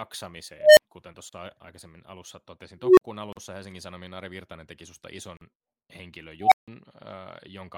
jaksamiseen. Kuten tuossa aikaisemmin alussa totesin, toukokuun alussa Helsingin Sanomien Ari Virtanen teki susta ison henkilöjutun, äh, jonka